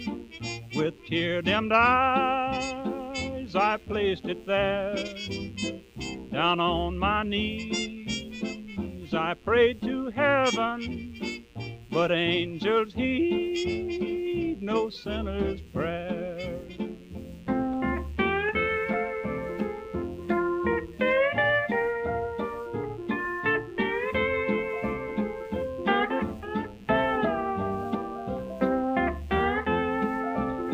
with tear dimmed eyes. I placed it there. Down on my knees, I prayed to heaven, but angels heed no sinner's prayer.